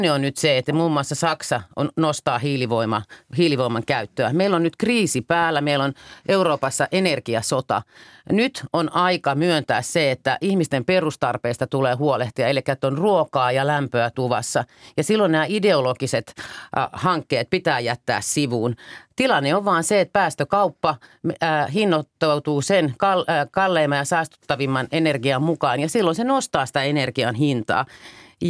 on nyt se, että muun muassa Saksa on, nostaa hiilivoima, hiilivoiman käyttöä. Meillä on nyt kriisi päällä, meillä on Euroopassa energiasota. Nyt on aika myöntää se, että ihmisten perustarpeista tulee huolehtia, eli että on ruokaa ja lämpöä tuvassa. Ja silloin nämä ideologiset äh, hankkeet pitää jättää sivuun. Tilanne on vaan se, että päästökauppa äh, hinnoittautuu sen kal- äh, kalleimman ja saastuttavimman energian mukaan, ja silloin se nostaa sitä energian hintaa.